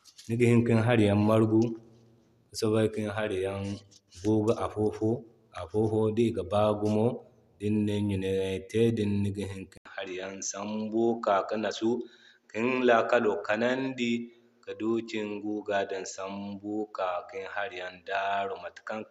niga hini kin hariyaŋ margu ki sobay kin hari yaŋ dora afo-afo afo-afo. Di ga baa gumo din nin ɲunayan te din niga hini kin hari yaŋ sambu kika ki natsu kin laakal kanandi ki duukan guga din sambu kika kin hari yan daaru matakan